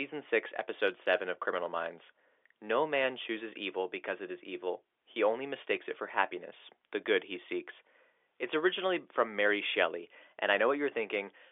season 6, episode 7 of Criminal Minds. No man chooses evil because it is evil. He only mistakes it for happiness, the good he seeks. It's originally from Mary Shelley, and I know what you're thinking